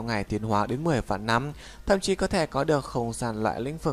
ngày tiến hóa đến 10 phần năm thậm chí có thể có được không gian loại lĩnh vực